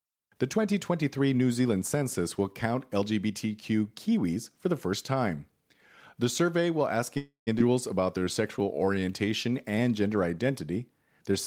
The 2023 New Zealand census will count LGBTQ Kiwis for the first time. The survey will ask individuals about their sexual orientation and gender identity, their